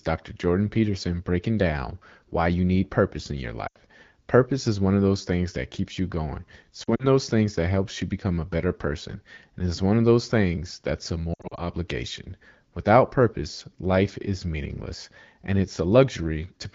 Dr. Jordan Peterson breaking down why you need purpose in your life. Purpose is one of those things that keeps you going. It's one of those things that helps you become a better person. And it's one of those things that's a moral obligation. Without purpose, life is meaningless. And it's a luxury to